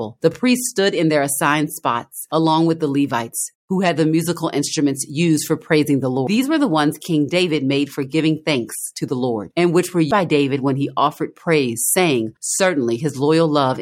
The priests stood in their assigned spots, along with the Levites who had the musical instruments used for praising the Lord. These were the ones King David made for giving thanks to the Lord, and which were used by David when he offered praise, saying, Certainly his loyal love